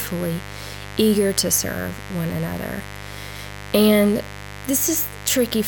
eager to serve one another. And this is tricky